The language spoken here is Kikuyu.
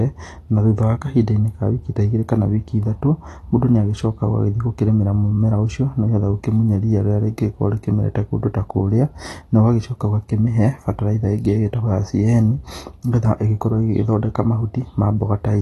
na thutha wa kahinda-inĩ ka wiki ta igĩrĩ kana wiki ithatũ mũndũ nĩ agĩcokaga ũgagĩthiĩ kũrĩmĩra mũmera ũcio nĩgetha ũkĩmũnye ria rĩrĩa rĩgĩkoragwo rĩmerete kũndũ ta kũrĩa na ũgagĩcoka ũgakĩmĩhe mbataraitha ĩrĩa ingĩ ĩgĩtagwo ya CAN nĩgetha ĩgĩkorwo ĩgĩgĩthondeka mahuti ma mboga ta